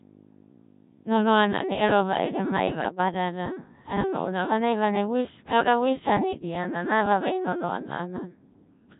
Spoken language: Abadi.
nonoana a'ana e'ero va'iro emai abadada, a'ana ounanai kauda vuisanidia a'ana a'a vavai nonoana